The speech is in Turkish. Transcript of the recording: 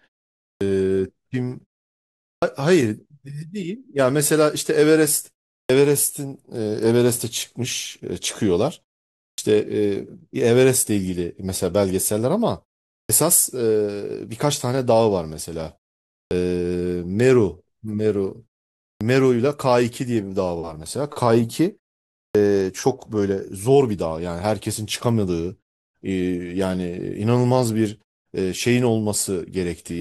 e, tim Ha- hayır e, değil. Ya mesela işte Everest Everest'in e, Everest'e çıkmış e, çıkıyorlar. İşte e, Everest'le ilgili mesela belgeseller ama esas e, birkaç tane dağ var mesela. E, Meru Meru Meru'yla K2 diye bir dağ var mesela. K2 e, çok böyle zor bir dağ yani herkesin çıkamadığı e, yani inanılmaz bir e, şeyin olması gerektiği